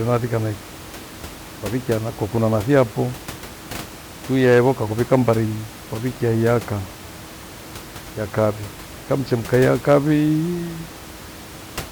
nathi kana iki. Kwa vikia na kukuna nathi yapho tue iya yaevoka kwa vika mbarinyi kwavikia iya kha ya kavi ikamchemka ya kavii